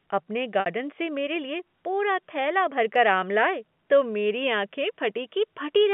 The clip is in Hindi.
अपने गार्डन से मेरे लिए पूरा थैला भरकर आम लाए तो मेरी आँखें फटी की फटी